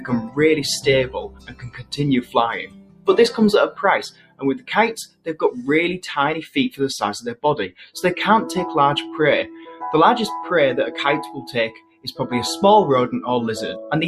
become really stable and can continue flying. But this comes at a price, and with the kites, they've got really tiny feet for the size of their body, so they can't take large prey. The largest prey that a kite will take is probably a small rodent or lizard, and the